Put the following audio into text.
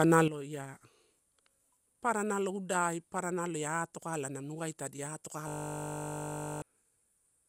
nalo ia, papara nalo udai, papara nalo ia atokala nomini uwaita addina atokala